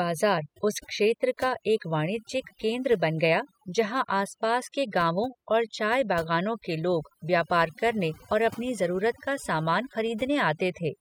बाजार उस क्षेत्र का एक वाणिज्यिक केंद्र बन गया जहाँ आसपास के गाँवों और चाय बागानों के लोग व्यापार करने और अपनी जरूरत का सामान खरीदने आते थे।